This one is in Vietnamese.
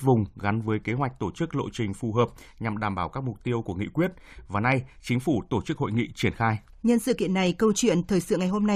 vùng gắn với kế hoạch tổ chức lộ trình phù hợp nhằm đảm bảo các mục tiêu của nghị quyết và nay chính phủ tổ chức hội nghị triển khai. Nhân sự kiện này, câu chuyện thời sự ngày hôm nay